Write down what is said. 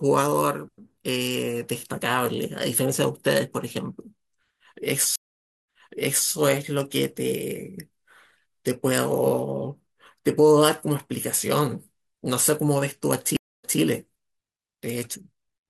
jugador eh, destacable, a diferencia de ustedes, por ejemplo. Eso es lo que te, te puedo, te puedo dar como explicación. No sé cómo ves tú a Chile, de hecho.